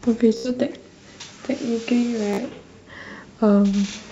okay so tech~ technically right um